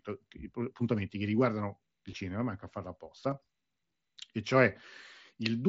appuntamenti che riguardano il cinema, manca a farla apposta, e cioè il